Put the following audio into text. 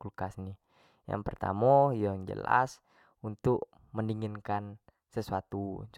kulkas ni, yang pertamo yang jelas untuk menidnginkan sesuatu.